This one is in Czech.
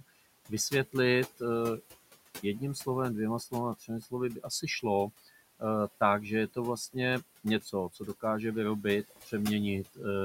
vysvětlit eh, jedním slovem, dvěma slovy, třemi slovy by asi šlo, takže je to vlastně něco, co dokáže vyrobit a přeměnit e,